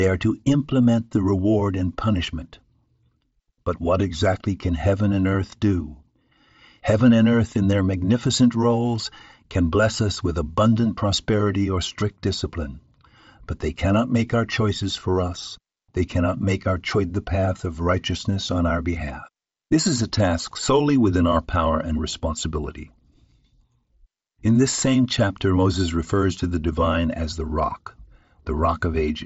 They are to implement the reward and punishment. But what exactly can heaven and earth do? Heaven and earth, in their magnificent roles, can bless us with abundant prosperity or strict discipline but they cannot make our choices for us. They cannot make our choice the path of righteousness on our behalf. This is a task solely within our power and responsibility. In this same chapter, Moses refers to the divine as the rock, the rock of